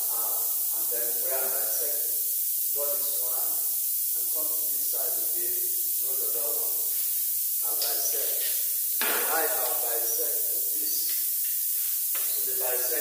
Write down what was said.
arc and then where I'm draw this one and come to this side again, draw the other one. Now bisect. I have bisected this. So the bisector